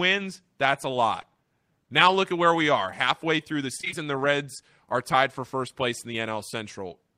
wins, that's a lot. Now look at where we are. Halfway through the season, the Reds are tied for first place in the NL Central.